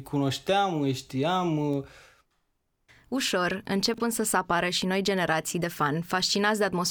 cunoșteam, îi știam. Uh. Ușor încep însă să apară și noi generații de fani fascinați de atmosfera